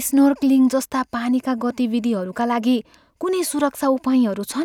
Snorkelling जस्ता पानीका गतिविधिहरूका लागि कुनै सुरक्षा उपायहरू छन्?